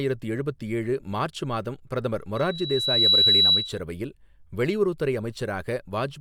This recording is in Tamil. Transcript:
தொள்ளாயிரத்து எழுபத்து ஏழு மார்ச் மாதம் பிரதமர் மொரார்ஜி தேசாய் அவர்களின் அமைச்சரவையில் வெளியுறவுத் துறை அமைச்சராக வாஜ்பாய்